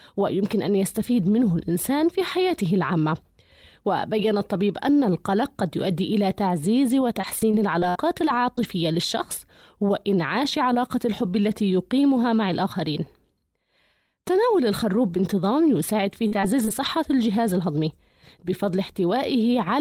ويمكن ان يستفيد منه الانسان في حياته العامه وبين الطبيب ان القلق قد يؤدي الى تعزيز وتحسين العلاقات العاطفيه للشخص وانعاش علاقه الحب التي يقيمها مع الاخرين تناول الخروب بانتظام يساعد في تعزيز صحه الجهاز الهضمي بفضل احتوائه على